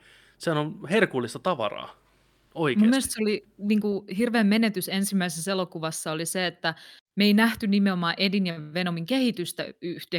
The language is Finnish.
sehän on herkullista tavaraa. Oikeasti. Mun mielestä se oli niin kuin, hirveän menetys ensimmäisessä elokuvassa oli se, että me ei nähty nimenomaan Edin ja Venomin kehitystä yhdeksi